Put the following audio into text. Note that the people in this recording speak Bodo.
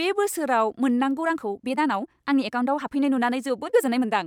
बे बोसोराव मोननांगौ रांखौ बे दानाव आंनि एकाउन्टाव हाबफैनाय नुनानै जोबोद गोजोन्नाय मोनदां।